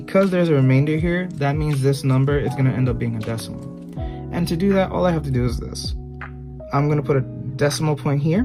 Because there's a remainder here, that means this number is gonna end up being a decimal. And to do that, all I have to do is this. I'm gonna put a decimal point here,